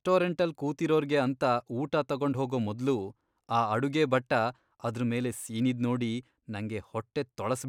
ರೆಸ್ಟೋರೆಂಟಲ್ ಕೂತಿರೋರ್ಗೆ ಅಂತ ಊಟ ತಗೊಂಡ್ಹೋಗೋ ಮೊದ್ಲು ಆ ಅಡುಗೆ ಭಟ್ಟ ಅದ್ರ್ ಮೇಲೆ ಸೀನಿದ್ ನೋಡಿ ನಂಗೆ ಹೊಟ್ಟೆ ತೊಳಸ್ಬಿಡ್ತು.